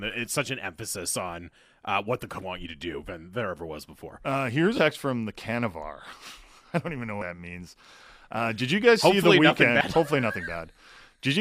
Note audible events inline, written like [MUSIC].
it's such an emphasis on uh, what the coaches want you to do than there ever was before. Uh, here's text from the Canavar. [LAUGHS] I don't even know what that means. Uh, did you guys Hopefully see the weekend? Nothing [LAUGHS] Hopefully nothing bad. Did you